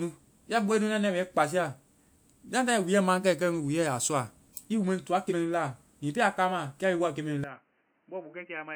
nu. Ya bɔe nu, na nae, mɛ i kpasiia. Ya nae wúuɛ makɛe kɛnu, wúuɛ ya sɔa, wúuɛ mɛ nui toa keŋ mɛ nu la. Hiŋi pɛ a kááma, kɛ a be bɔa keŋ mɛ nu la. Bɔɔ bokɛke a mae, ai be ya